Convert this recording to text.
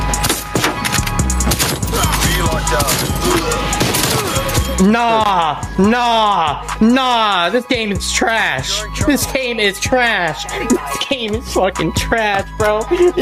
Nah, nah, nah, this game is trash. This game is trash. This game is fucking trash, bro. This